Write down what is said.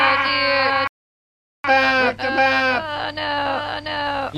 Oh dear. map! Oh no.